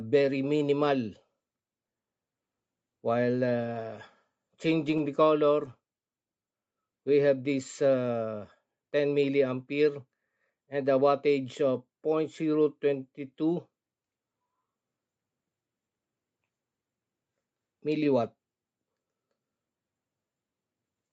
very minimal while uh, changing the color we have this uh, 10 milliampere and a wattage of 0.022 milliwatt